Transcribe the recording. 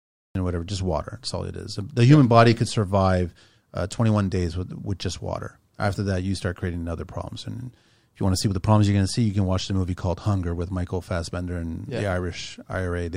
and whatever, just water. That's all it is. The human body could survive uh, 21 days with, with just water. After that, you start creating other problems. And if you want to see what the problems you're going to see, you can watch the movie called Hunger with Michael Fassbender and yeah. the Irish IRA. They